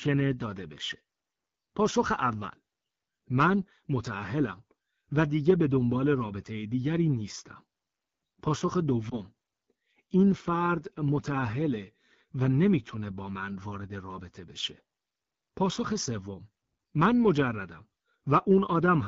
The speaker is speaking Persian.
ممکنه داده بشه. پاسخ اول من متعهلم و دیگه به دنبال رابطه دیگری نیستم. پاسخ دوم این فرد متعهله و نمیتونه با من وارد رابطه بشه. پاسخ سوم من مجردم و اون آدم